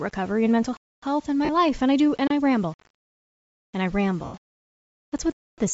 recovery and mental health and my life, and I do and I ramble, and I ramble. That's what this